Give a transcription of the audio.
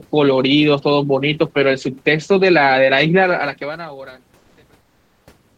coloridos, todos bonitos, pero el subtexto de la, de la isla a la que van ahora se presta mucho para hacer una película